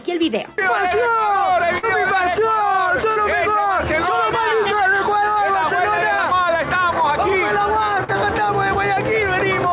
Aquí el video. ¡Invasión! ¡Solo mejor!